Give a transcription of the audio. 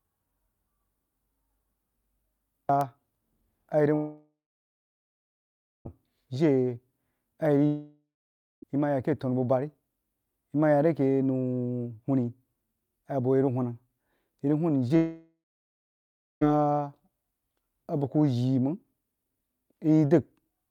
a a yi rig jiri yi a yi rig yi mah keh tanu buhbiri nwah a yare keh nou huuni abəg hoo trig nuuna yi rig hun jire abəg lahh jii yi mang yi dəg